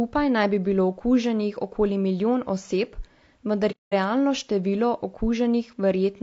Skupaj naj bi bilo okuženih okoli milijon oseb, vendar realno število okuženih verjetno